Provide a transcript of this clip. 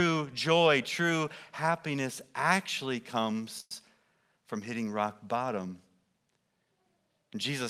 True joy, true happiness actually comes from hitting rock bottom and Jesus,